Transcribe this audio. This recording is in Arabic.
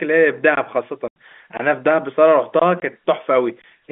اللي هي في دهب خاصه انا في دهب بصراحه رحتها كانت تحفه قوي انت